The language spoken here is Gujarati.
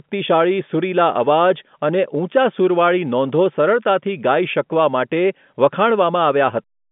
શક્તિશાળી, સુરીલા અવાજ અને ઊંચા સૂરવાળી નોંધો સરળતાથી ગાય શકવા માટે વખાણવામાં આવ્યા હતા.